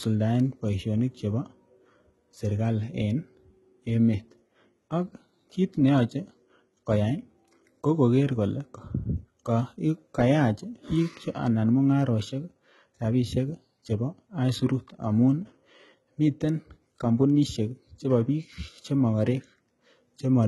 kosuldoen boisyonik chebo serikali eng emet ak kit neyoche koyai ko koger kole kayach bik anan mungaroshek rapishek chebo isurut amun miten kampunisheek chebo bik chemakarek